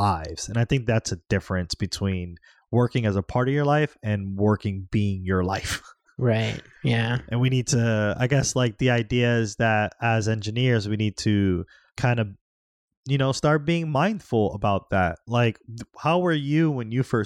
lives. And I think that's a difference between working as a part of your life and working being your life. Right. Yeah. And we need to, I guess, like the idea is that as engineers, we need to kind of you know start being mindful about that like how were you when you first